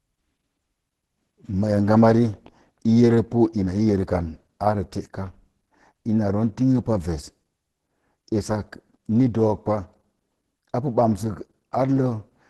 yanga mari irlerepu ina i yerekən arə teka ina ron ting ves eska ni dook pa a pu gbamsik re ipu eska